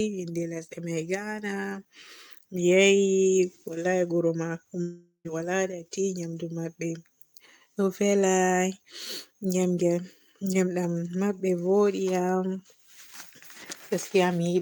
innde lesde me Ghana. Mi yehi wallahi goro-wuro maɓɓeɗo waala detti, nyamdu maɓɓeɗo vela. Nyamgel nyamdam maɓɓevooli am. Gaskiya mi yiɗi